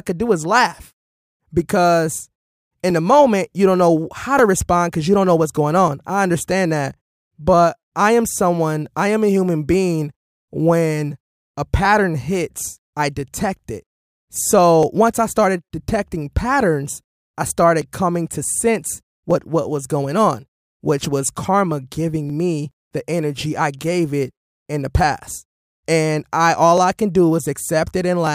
could do is laugh because in the moment, you don't know how to respond because you don't know what's going on. I understand that. But I am someone, I am a human being. When a pattern hits, I detect it. So once I started detecting patterns, I started coming to sense what, what was going on, which was karma giving me the energy I gave it in the past. And I all I can do is accept it and